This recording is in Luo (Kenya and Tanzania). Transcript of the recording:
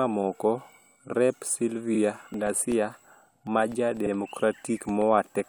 mamoko, Rep. Sylvia Garcia, ma Ja-Democratic moa